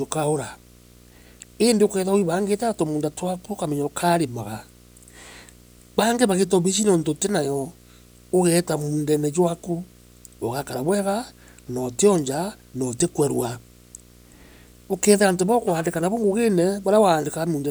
jukaura. Iindi ukeethira wiibaan gite a tumunda twaku ukamenya ukarimaga, baangi bagiita obisine untu utinaye, ugeeta muundene jwaku. Ugakara bwega na utionja na utikua vua. Ukeethira antu baa ukuandikana nabo ngugine, bara waandikaa mundene